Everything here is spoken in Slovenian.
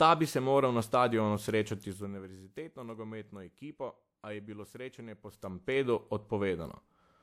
Ta bi se moral na stadionu srečati z univerzitetno nogometno ekipo, a je bilo srečanje po stampedu odpovedano.